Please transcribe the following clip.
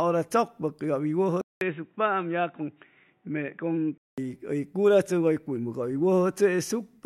naʉra chʉcpa cap hʉy wʉjʉ chesucpaam ya con cay curachʉgʉycuymʉ cap hʉy wʉjʉ chesucpa